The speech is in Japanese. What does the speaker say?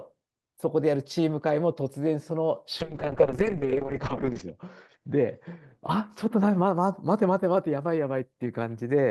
そこでやるチーム会も突然その瞬間から全部英語に変わるんですよ。で、あ、ちょっとな、ま、ま、待て待て待て、やばいやばいっていう感じで、